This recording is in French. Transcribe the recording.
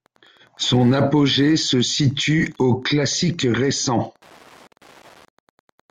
Son apogée se situe au Classique récent.